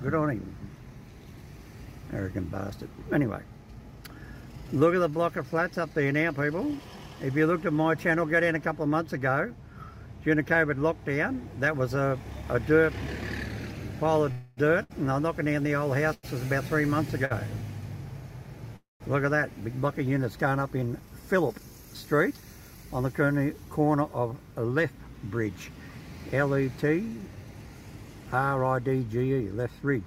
good on him American bastard. Anyway, look at the block of flats up there now, people. If you looked at my channel, got in a couple of months ago, during the COVID lockdown, that was a, a dirt pile of dirt, and I'm knocking down the old house was about three months ago. Look at that, big block of units going up in Phillip Street on the corner, corner of Left Bridge. L-E-T R-I-D-G-E, Left Ridge,